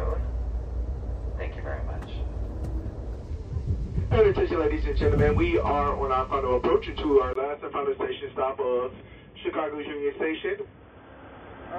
Thank you very much. attention ladies and gentlemen, we are on our final approach to our last and final station stop of Chicago Union Station. All